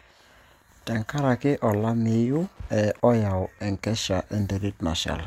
tenkaraki olameyu ,oyau enkesha enterit nashal.